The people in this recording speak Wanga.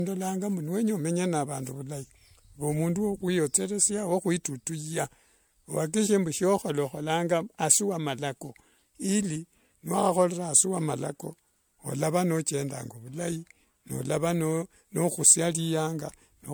ndolanga ni wenya omenye navandu vulai vaa omundu wakhwiwotheresia wokhwitutuya wakikishe mbu shokhola okholanga asii wa malako ili niwakhakhirera asii wamalako olavanochendanga vulai olava nokhusia riyanga